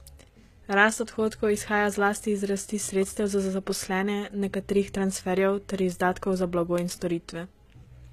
Rast odhodkov izhaja zlasti iz rasti sredstev za zaposlene, nekaterih transferjev ter izdatkov za blago in storitve.